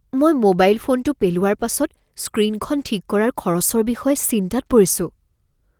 মই মোবাইল ফোনটো পেলোৱাৰ পাছত স্ক্ৰীণখন ঠিক কৰাৰ খৰচৰ বিষয়ে চিন্তাত পৰিছোঁ।